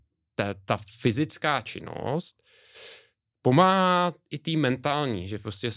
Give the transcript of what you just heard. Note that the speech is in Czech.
ta, ta fyzická činnost pomáhá i tý mentální, že prostě